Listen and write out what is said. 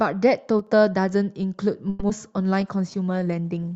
but that total doesn't include most online consumer lending